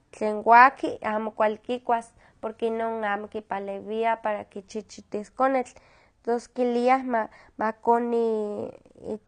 tlen waki amo kuali kikuas, porque inon amo kipalewia para kichichitis konetl, tos kiliah makoni